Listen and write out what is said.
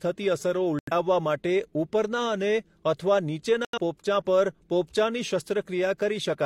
થતી અસરો ઉલટાવવા માટે ઉપરના અને અથવા નીચેના પોપચાં પર પોપચાંની શસ્ત્રક્રિયા કરી શકાય